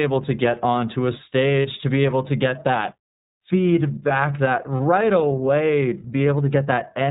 able to get onto a stage to be able to get that feedback, that right away, be able to get that